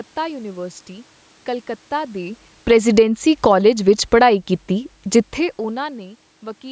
university, Calcutta ਦੇ Presidency College ਵਿੱਚ ਪੜ੍ਹਾਈ ਕੀਤੀ, ਜਿੱਥੇ ਉਹਨਾਂ ਨੇ ਵਕੀਲ